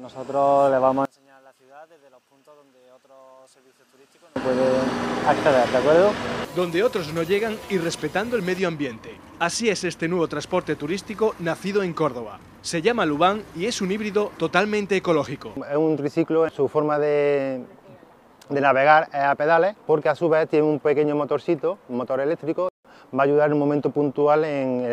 nosotros les vamos a enseñar la ciudad desde los puntos donde otros servicios turísticos no pueden acceder, ¿de acuerdo? Donde otros no llegan y respetando el medio ambiente. Así es este nuevo transporte turístico nacido en Córdoba. Se llama Lubán y es un híbrido totalmente ecológico. Es un triciclo, en su forma de, de navegar eh, a pedales porque a su vez tiene un pequeño motorcito, un motor eléctrico, va a ayudar en un momento puntual en